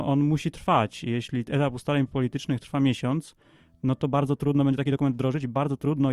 on musi trwać. Jeśli etap ustaleń politycznych trwa miesiąc, no to bardzo trudno będzie taki dokument wdrożyć i bardzo trudno